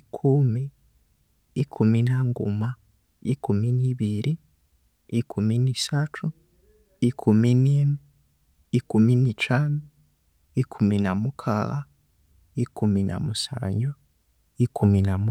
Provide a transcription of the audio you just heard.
ikumi, ikumi na nguma, ikumi ni biri, ikumi ni sathu, ikumi nini, ikumi ni thanu, ikumi namukagha, ikumi na nusangyu, ikumi na